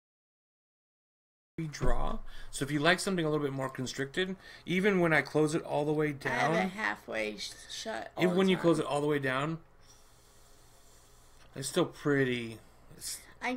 draw. So if you like something a little bit more constricted, even when I close it all the way down, I halfway sh- shut. even when time. you close it all the way down, it's still pretty. It's, I.